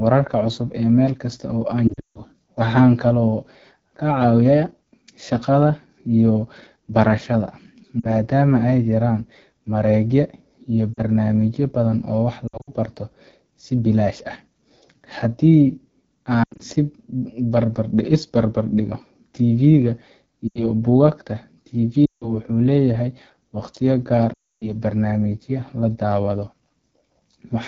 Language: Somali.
wararka cusub meel kasta oo aan joogo. Waxaa kaloo iga caawiya shaqada iyo barashada, maadaama ay jiraan mareegaha iyo barnaamijyo badan oo wax lagu barto si bilaash ah. Haddii aan is barbar dhigo TV ga buugaagta, TV wuxuu leeyahay waqtiyo gaar barnaamijyada la daawado,